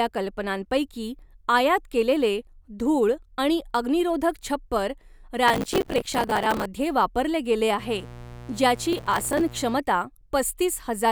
कल्पनांपैकी आयात केलेले, धूळ आणि अग्निरोधक छप्पर रांची प्रेक्षागारामध्ये वापरले गेले आहे, ज्याची आसन क्षमता पस्तीस हजार